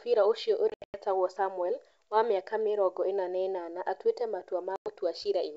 mũbira ũcio ũrĩ a wĩ tagwo Samuel, wa mĩ aka mĩ rongo ĩ rĩ na ĩ nana atuĩ te matua ma gũtwara cira